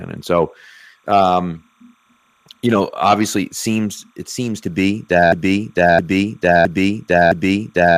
And so, um, you know, obviously it seems it seems to be that